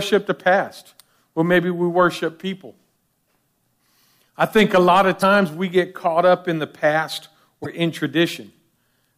worship the past. Well, maybe we worship people. I think a lot of times we get caught up in the past or in tradition,